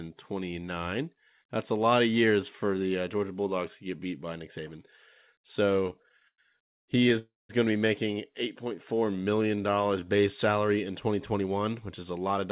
2029. That's a lot of years for the uh, Georgia Bulldogs to get beat by Nick Saban. So he is going to be making $8.4 million base salary in 2021, which is a lot of